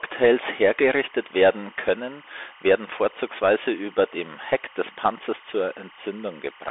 hergerichtet werden können, werden vorzugsweise über dem Heck des Panzers zur Entzündung gebracht.